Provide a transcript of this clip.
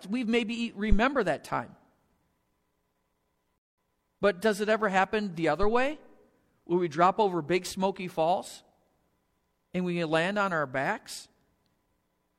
We maybe remember that time. But does it ever happen the other way? Will we drop over big smoky falls and we land on our backs?